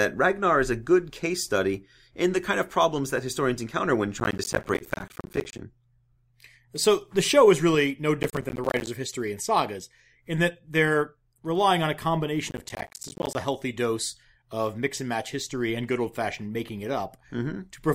that Ragnar is a good case study and the kind of problems that historians encounter when trying to separate fact from fiction. So the show is really no different than the writers of history and sagas in that they're relying on a combination of texts as well as a healthy dose of mix and match history and good old fashioned making it up mm-hmm. to